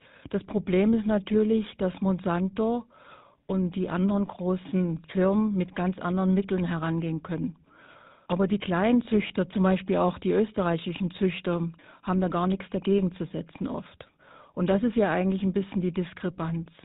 Das Problem ist natürlich, dass Monsanto und die anderen großen Firmen mit ganz anderen Mitteln herangehen können. Aber die kleinen Züchter, zum Beispiel auch die österreichischen Züchter, haben da gar nichts dagegen zu setzen oft. Und das ist ja eigentlich ein bisschen die Diskrepanz,